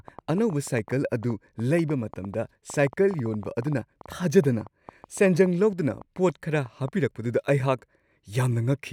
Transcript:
ꯑꯅꯧꯕ ꯁꯥꯏꯀꯜ ꯑꯗꯨ ꯂꯩꯕ ꯃꯇꯝꯗ ꯁꯥꯏꯀꯜ ꯌꯣꯟꯕ ꯑꯗꯨꯅ ꯊꯥꯖꯗꯅ ꯁꯦꯟꯖꯪ ꯂꯧꯗꯅ ꯄꯣꯠ ꯈꯔ ꯍꯥꯞꯄꯤꯔꯛꯄꯗꯨꯗ ꯑꯩꯍꯥꯛ ꯌꯥꯝꯅ ꯉꯛꯈꯤ